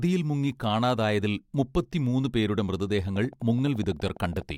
നദിയിൽ മുങ്ങി കാണാതായതിൽ മുപ്പത്തി മൂന്നു പേരുടെ മൃതദേഹങ്ങൾ മുങ്ങൽ വിദഗ്ദ്ധർ കണ്ടെത്തി